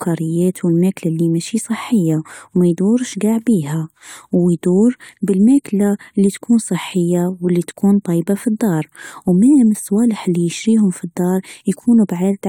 السكريات واللي مش صحيه وما يدور يشبع بها ويدور بالماكله اللي تكون صحيه واللي تكون طيبه في الدار .ومامصوالح اللي يشتريهم في الدار يكونوا بعيدا